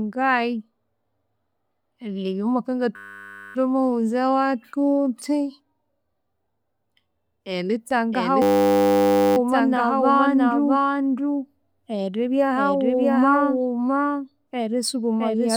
ayi erilebya kutse erilebya omwaa ngathwamawunzawu thuthi, eritsanga hawuma nabandu, eribyahahuma, erisuba omwabyalhu byethu